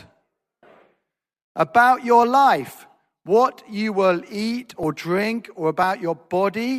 about your life what you will eat or drink, or about your body,